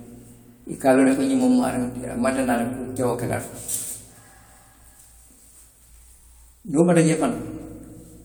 ka a loŋ ne ñiŋ noŋ n maario le ti a maŋ naa kuu jawoo kela n na. Niŋ wo bota jee fanaŋ,